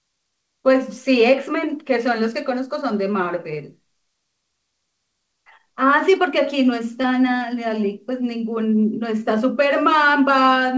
Pues sí, X-Men, que son los que conozco, son de Marvel. Ah, sí, porque aquí no está nada, pues ningún, no está Superman,